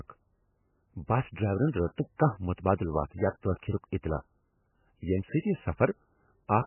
ناک۔ بس ڈرایورن رٔٹ نہٕ کانٛہہ متبٲدل وتھ یا تٲخیٖرُك اطلاع، ییٚمہ سۭتۍ یہ سفر اکھ